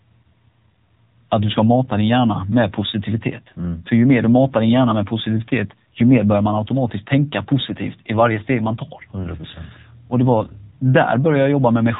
Att du ska mata din hjärna med positivitet. Mm. För ju mer du matar din hjärna med positivitet, ju mer börjar man automatiskt tänka positivt i varje steg man tar. 100%. Och det var där började jag jobba med mig